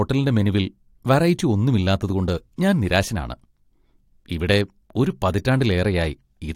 ഹോട്ടലിന്റെ മെനുവിൽ വെറൈറ്റി ഒന്നുമില്ലാല്ലാത്തതുകൊണ്ട് ഞാൻ നിരാശനാണ്, ഇവിടെ ഒരു പതിറ്റാണ്ടിലേറെയായി ഇത്